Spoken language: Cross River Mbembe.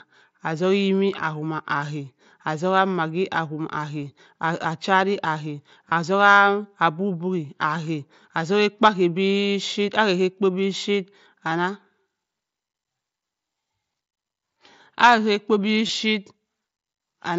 atzuk-e eyimi aha atzuku maggi awom a haa a chain ahaa atzukbu abo-bo-ee ahaa atzuku akpo aha bipyut ahaha ekpo biphyit anna aha ha ekpo bipuyit anna